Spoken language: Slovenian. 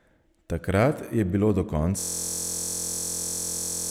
Takrat je bilo do konca